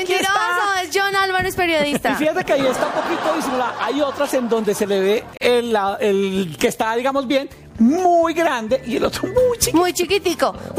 Mentiroso, es John Álvarez, periodista. Y fíjate que ahí está un poquito disimulada. Hay otras en donde se le ve el, que está, digamos bien, muy grande y el otro muy chiquitico. Muy chiquitico.